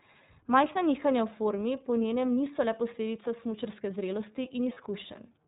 Majhna nihanja v formi po njenem niso le posledica smučarske zrelosti in izkušenj.